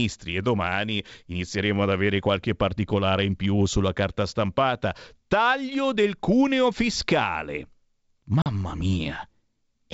Ministri e domani inizieremo ad avere qualche particolare in più sulla carta stampata. Taglio del cuneo fiscale. Mamma mia!